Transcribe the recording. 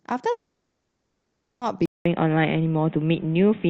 after not be going online any more to meet new female